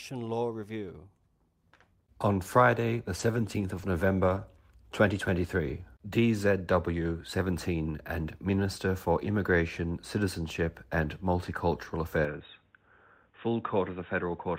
Law Review. On Friday, the 17th of November, 2023, DZW 17 and Minister for Immigration, Citizenship and Multicultural Affairs, Full Court of the Federal Court of